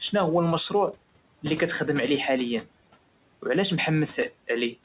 شناهوا المشروع اللي كاتخدم عليه حاليا وعلاش محمس عليه؟